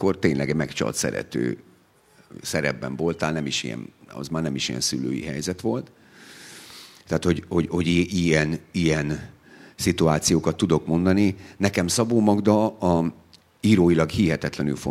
tényleg megcsalt szerető szerepben voltál, nem is ilyen, az már nem is ilyen szülői helyzet volt. Tehát, hogy, hogy, hogy ilyen, ilyen szituációkat tudok mondani. Nekem Szabó Magda a íróilag hihetetlenül